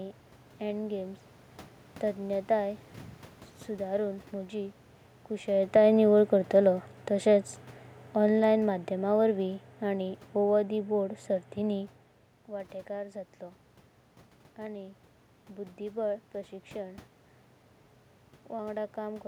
Endgames ताजनात्लीन तिणी वांतेंकर जाळतलों। बुद्धिबाळा प्रशिक्षक वांगडा काम